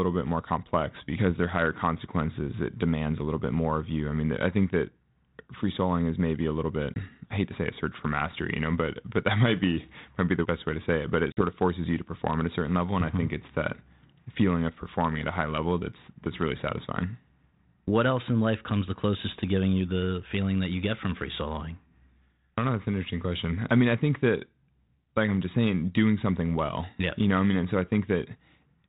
little bit more complex because there are higher consequences. It demands a little bit more of you. I mean, I think that free soloing is maybe a little bit I hate to say a search for mastery, you know, but but that might be might be the best way to say it. But it sort of forces you to perform at a certain level, and mm-hmm. I think mm-hmm. it's that feeling of performing at a high level that's that's really satisfying. What else in life comes the closest to giving you the feeling that you get from free soloing? I don't know. That's an interesting question. I mean, I think that, like I'm just saying, doing something well. Yeah. You know, I mean, and so I think that